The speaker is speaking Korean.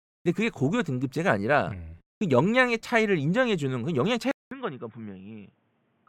근데 그게 고교 등급제가 아니라 음. 그 역량의 차이를 인정해 주는 그 역량 차이가 있는 거니까 분명히.